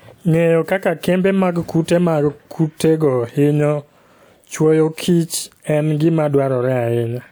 Ng'eyo kaka kembe mag kute mag kutego hinyo chwoyokich en gima dwarore ahinya.